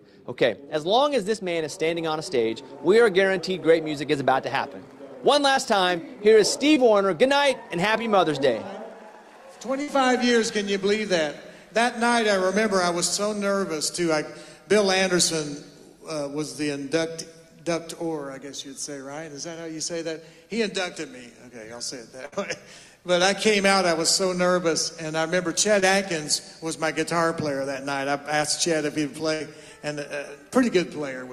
Okay, as long as this man is standing on a stage, we are guaranteed great music is about to happen. One last time, here is Steve Wariner. Good night and happy Mother's Day. 25 years, can you believe that? That night, I remember I was so nervous too. I, Bill Anderson uh, was the inductee or I guess you'd say, right? Is that how you say that? He inducted me. Okay, I'll say it that way. But I came out, I was so nervous. And I remember Chet Atkins was my guitar player that night. I asked Chet if he'd play, and a uh, pretty good player